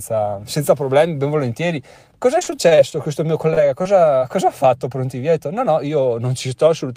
senza, senza problemi, ben volentieri. Cos'è successo questo mio collega? Cosa, cosa ha fatto Pronti Via? detto no, no, io non ci sto